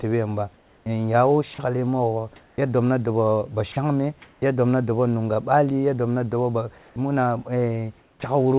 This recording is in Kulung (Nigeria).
tebe yamba e ngawo shagle mogho ya dobna dobo ba shangme ya dobna dob oba shangme ya dobna dobo nunga bali, ya dobna dob oba muna e e shagwuru